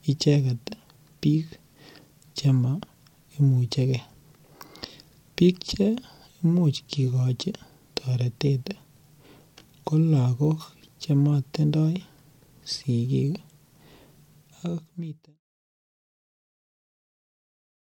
icheget biik chema imuchege. Biik chemuch kigoi toretet ko lagok chematindoi sigik, ak miten kora biik